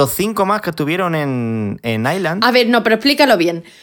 cinco más que estuvieron en, en Island. A ver, no, pero explícalo bien.